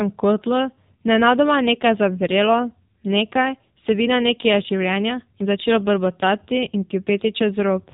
kotlu, nenadoma nekaj zavrelo, nekaj, vsebina nekega življenja, in začelo brbotati in kipeti čez rob.